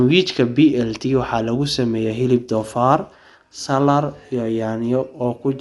Sandwijka BLT waxaa lagu sameeyay hilib doofaar, salaar iyo yaanyo oo ku